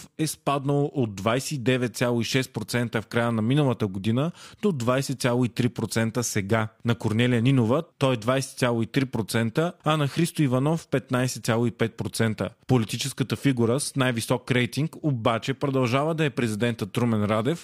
е спаднало от 29,6% в края на миналата година до 20,3% сега. На Корнелия Нинова той е 20,3%, а на Христо Иванов 15,5%. Политическата фигура с най-висок рейтинг обаче продължава да е президента Трумен Радев,